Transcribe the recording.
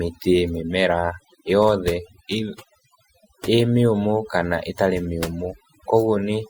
mĩtĩ, mĩmera, yothe ĩĩ mĩũmũ, kana ĩtarĩ mĩũmũ. Koguo nĩ,